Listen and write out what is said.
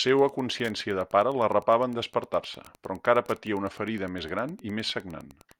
seua consciència de pare l'arrapava en despertar-se, però encara patia una ferida més gran i més sagnant.